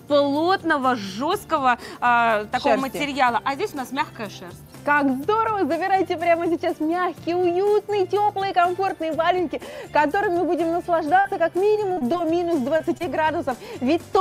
плотного, жесткого а, такого Шерсти. материала. А здесь у нас мягкая шерсть. Как здорово! Забирайте прямо сейчас мягкие, уютные, теплые, комфортные валенки, которыми мы будем наслаждаться как минимум до минус 20 градусов. Ведь